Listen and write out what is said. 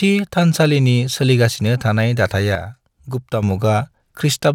थानसालिनि सोलिगासिनो थानाय दाथाइया गुप्ता मुगा, खृष्टाब्द